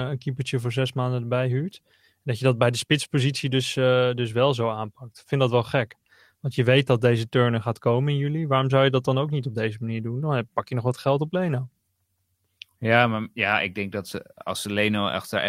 een keepertje voor zes maanden erbij huurt. Dat je dat bij de spitspositie dus, dus wel zo aanpakt. Ik vind dat wel gek. Want je weet dat deze turner gaat komen in juli. Waarom zou je dat dan ook niet op deze manier doen? Dan pak je nog wat geld op Leno. Ja, maar ja, ik denk dat ze, als ze Leno echt, daar